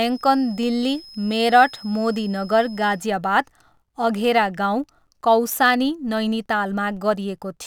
छायाङ्कन दिल्ली, मेरठ, मोदीनगर गाजियाबाद, अघेरा गाउँ, कौसानी, नैनीतालमा गरिएको